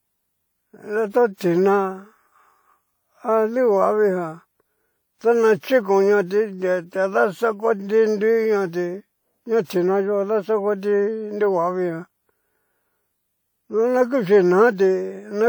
a to tina a nruhuavii jan, tana chiko ñati ta daxakua tiru ñati ña tina yó daxakuati nriohuavii jan tu na kuchi nati na